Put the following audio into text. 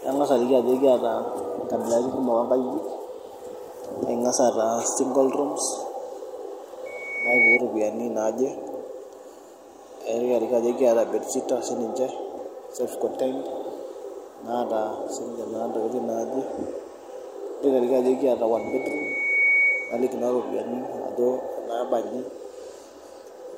Kangas aliki ajoki ekiata nkabilaritin kumok oonkajik. Ekingas aata single rooms neekipuo iropiyiani naaje, nikiata bedsitter siininche self contained naa naa siinche intokitin naaje. Naliki naa iropiyiani ajo inaabanji.